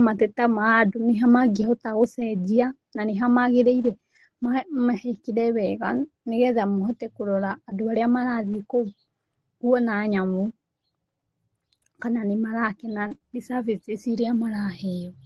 mateta ma andũ, nĩha mangĩhota gũcenjia na nĩha magĩrĩire mahekĩre wega, nĩgetha mahote kũrora andũ arĩa marathiĩ kũu kwona nyamũ, kana nĩ marakena nĩ services iria maraheo.